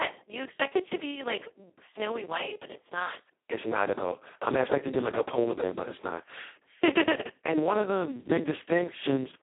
you expect it to be like snowy white, but it's not. It's not at all. I mean, I expect it to be like a polar bear, but it's not. and one of the big distinctions